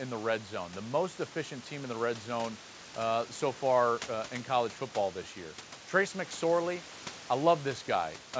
in the red zone, the most efficient team in the red zone uh, so far uh, in college football this year. Trace McSorley I love this guy.